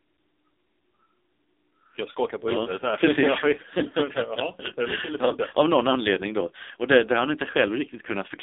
Jag skakar på huvudet ja, här. Precis. ja, av någon anledning då. Och det, det har han inte själv riktigt kunnat